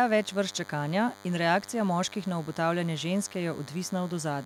več vrst čakanja in reakcija moških na obotavljanje ženske je odvisna od ozadja.